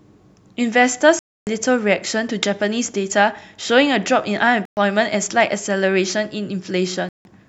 investors little reaction to Japanese data showing a drop in unemployment and slight acceleration in inflation